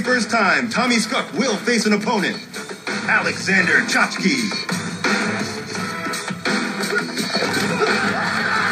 first time, Tommy Scuck will face an opponent, Alexander Chachki.